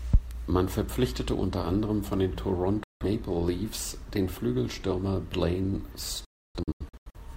Man verpflichtete unter anderem von den Toronto Maple Leafs den Flügelstürmer Blaine Stoughton.